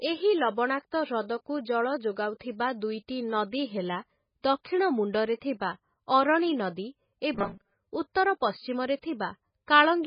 ଏହି ଲବଣାକ୍ତ ହ୍ରଦ‌କୁ ଜଳ ଯୋଗାଉଥିବା ଦୁଇଟି ନଦୀ ହେଲା ଦକ୍ଷିଣ ମୁଣ୍ଡରେ ଥିବା ଅରଣି ନଦୀ ଏବଂ ଉତ୍ତର ପଶ୍ଚିମରେ ଥିବା କାଳଙ୍ଗି